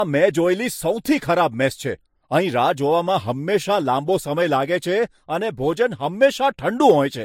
મેં જોયેલી સૌથી ખરાબ મેસ છે. અહીં રાહ જોવામાં હંમેશાં લાંબો સમય લાગે છે અને ભોજન હંમેશા ઠંડુ હોય છે.